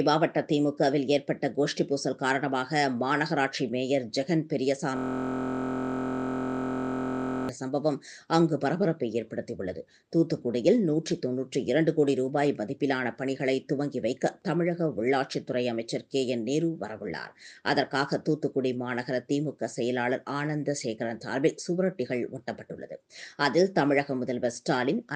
மாவட்ட திமுகவில் ஏற்பட்ட கோஷ்டி பூசல் காரணமாக மாநகராட்சி மேயர் ஜெகன் பெரியசாமி சம்பவம் அங்கு பரபரப்பை ஏற்படுத்தியுள்ளது தூத்துக்குடியில் நூற்றி தொன்னூற்றி இரண்டு கோடி ரூபாய் மதிப்பிலான பணிகளை துவங்கி வைக்க தமிழக உள்ளாட்சித்துறை அமைச்சர் கே என் நேரு வரவுள்ளார் அதற்காக தூத்துக்குடி மாநகர திமுக செயலாளர் ஆனந்த சேகரன் சார்பில் சுவரொட்டிகள் ஒட்டப்பட்டுள்ளது அதில் தமிழக முதல்வர் ஸ்டாலின்